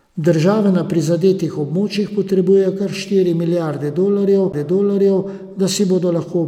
Države na prizadetih območjih potrebujejo kar štiri milijarde dolarjev, da si bodo lahko